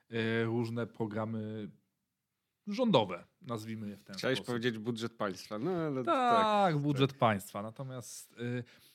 e, różne programy rządowe, nazwijmy je w ten Chciałeś sposób. powiedzieć budżet państwa. No, ale tak, tak, tak. budżet tak. państwa. Natomiast yy,